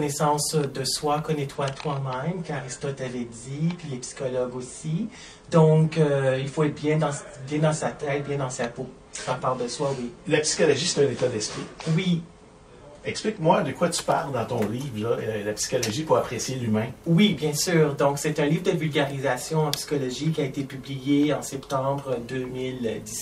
connaissance de soi, connais-toi toi-même, qu'Aristote avait dit, puis les psychologues aussi. Donc, euh, il faut être bien dans, bien dans sa tête, bien dans sa peau. Ça part de soi, oui. La psychologie, c'est un état d'esprit. Oui, Explique-moi de quoi tu parles dans ton livre, là, euh, La psychologie pour apprécier l'humain. Oui, bien sûr. Donc, c'est un livre de vulgarisation en psychologie qui a été publié en septembre 2017.